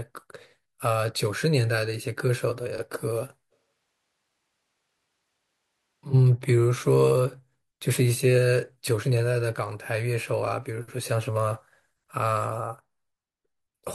歌啊九十年代的一些歌手的歌，嗯，比如说就是一些九十年代的港台乐手啊，比如说像什么啊